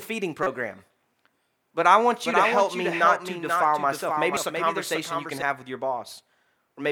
feeding program, but I want you to help me not to defile myself. Maybe there's a conversation you can have with your boss or maybe